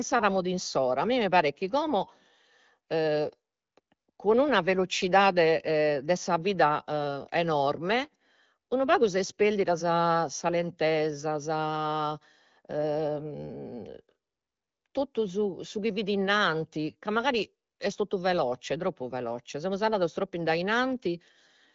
pensare a moda insoro, a mie mi paret chi como cun una velocidade de sa vida enorme unu pagu si est perdida sa sa lentesa sa totu su chi fit innanti, ca magari est totu veloce troppu veloce, semus andados troppu in dainanti